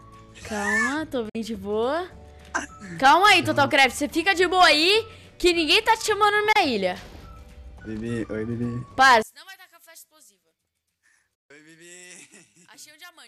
Calma, tô bem de boa. Calma aí, Total Craft, você fica de boa aí, que ninguém tá te chamando na minha ilha. Bibi, oi, Bibi. Para, senão vai tacar flecha explosiva. Oi, Bibi. Achei um diamante,